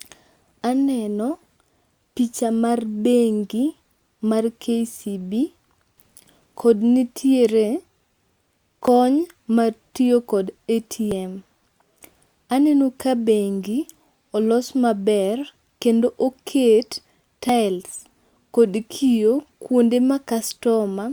Aneno picha mar bengi mar KCB kod nitiere kony matiyo kod ATM. Aneno ka bengi olos maber kendo oket tiles kod kio kuonde ma kastoma